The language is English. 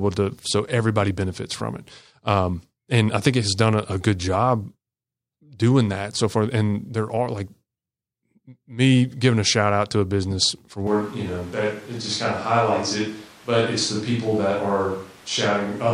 able to so everybody benefits from it? Um, and I think it has done a, a good job doing that so far. And there are like me giving a shout out to a business for what you know that it just kind of highlights it but it's the people that are shouting other